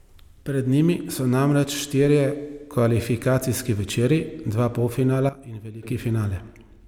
Pred njimi so namreč štirje kvalifikacijski večeri, dva polfinala in veliki finale.